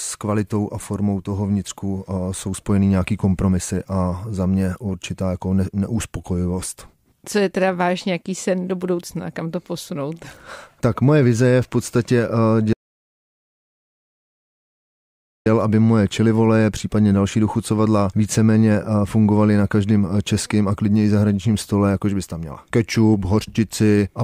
s kvalitou a formou toho vnitřku uh, jsou spojeny nějaký kompromisy a za mě určitá jako ne- neuspokojivost. Co je teda váš nějaký sen do budoucna, kam to posunout? Tak moje vize je v podstatě chtěl, aby moje čelivoleje, případně další dochucovadla víceméně eh, fungovaly na každém eh, českém a klidně i zahraničním stole, jakož bys tam měla kečup, hořčici a